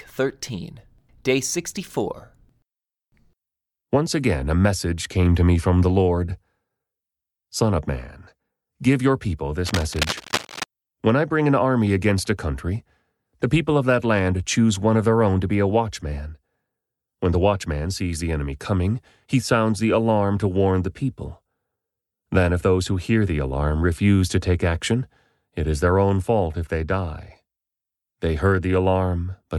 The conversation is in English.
13, day 64. Once again, a message came to me from the Lord Son of man, give your people this message. When I bring an army against a country, the people of that land choose one of their own to be a watchman. When the watchman sees the enemy coming, he sounds the alarm to warn the people. Then, if those who hear the alarm refuse to take action, it is their own fault if they die. They heard the alarm, but